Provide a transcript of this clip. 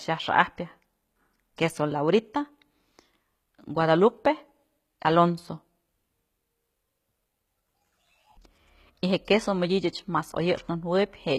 a'ax yaj xa'ajpyë queso laurita, gudalupe, alonso y je'e queso mëdyë ëch mas oyjënë jawebyë